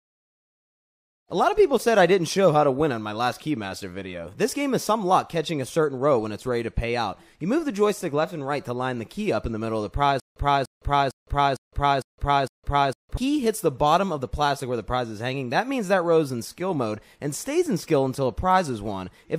A lot of people said I didn't show how to win on my last Keymaster video. This game is some luck catching a certain row when it's ready to pay out. You move the joystick left and right to line the key up in the middle of the prize key hits the bottom of the plastic where the prize is hanging, that means that row's in skill mode and stays in skill until a prize is won. If